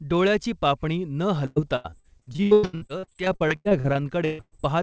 डोळ्याची पापणी न हलवता जीवदन्त त्या पडक्या घरांकडे पहात